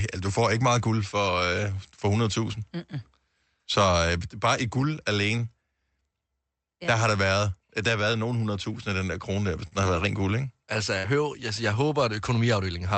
altså, du får ikke meget guld for, øh, for 100.000. Mm-mm. Så øh, bare i guld alene, ja. der har der været, der har været nogen 100.000 af den der krone der, hvis den har været ren guld, ikke? Altså, jeg, hører, altså, jeg håber, at økonomiafdelingen har